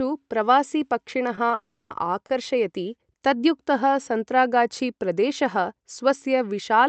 प्रवासिपक्षिणः आकर्षयति, तद्युक्तः सन्तरागाछी प्रदेशः स्वस्य विशालस्य